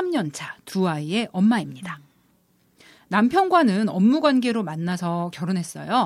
차 두 아이의 엄마입니다. 남편과는 업무 관계로 만나서 결혼했어요.